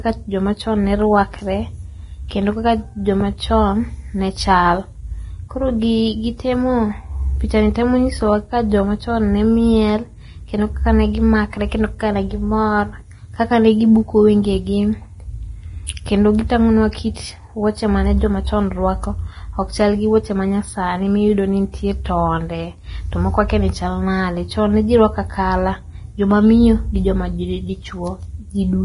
kaka jomachon ne rwakre kendo kaka joma chon ne chal. koro gi gitemo ,pichani temo nyisowa kaka joma chon ne miel, kendo kaka ne gimakre kendo kaka ne gior, kaka negi buko wengegi kendo gitangonwa kit wuoche mane jomachon rwako, ok chal gi wuoche manyasani miyudo ni nitie tonde tomoko akiani chal nade, chon ne jii rwako akala, joma miyo gi joma dichuo, jii duto